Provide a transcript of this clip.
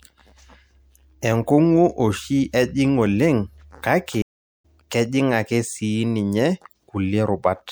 Enkungu oshi ejing oleng kake kejing ake sii ninye kulie rubat.